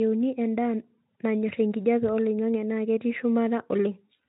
eyeuni e ndaa nanyor enkijape oloingangi naa ketii shumata oleng